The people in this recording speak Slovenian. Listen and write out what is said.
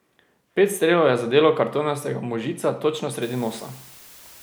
Pet strelov je zadelo kartonastega možica točno sredi nosa.